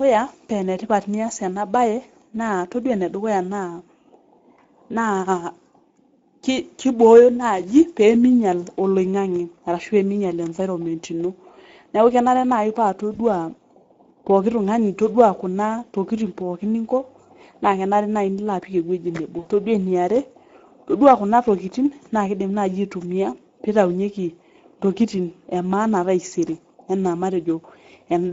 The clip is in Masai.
penetipat nias ena baye naa todua enedukuya naa naa ki kibooyo naaji peminyial oloing'ang'e arashu eminyial environment ino neku kenare naai paa todua pooki tung'ani todua kuna tokiting pookin ninko naa kenare naai nilo apik ewueji nebo todua eniare todua kuna tokiting naa kidim naaji aitumia pitaunyieki ntokitin e maana e taisere enaa matejo endaa